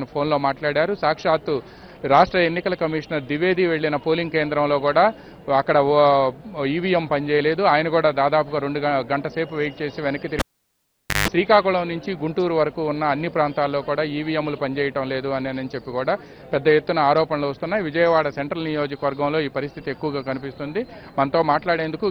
ఫోన్లో మాట్లాడారు సాక్షాత్తు రాష్ట్ర ఎన్నికల కమిషనర్ ద్వివేది వెళ్లిన పోలింగ్ కేంద్రంలో కూడా అక్కడ ఈవీఎం e పనిచేయలేదు ఆయన కూడా దాదాపుగా రెండు గంట సేపు వెయిట్ చేసి వెనక్కి తిరిగి శ్రీకాకుళం నుంచి గుంటూరు వరకు ఉన్న అన్ని ప్రాంతాల్లో కూడా ఈవీఎంలు e పనిచేయటం లేదు అని అని చెప్పి కూడా పెద్ద ఎత్తున ఆరోపణలు వస్తున్నాయి విజయవాడ సెంట్రల్ నియోజకవర్గంలో ఈ పరిస్థితి ఎక్కువగా కనిపిస్తుంది మనతో మాట్లాడేందుకు